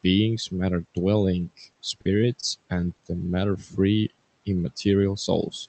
beings, matter-dwelling spirits and the matter-free or immaterial souls.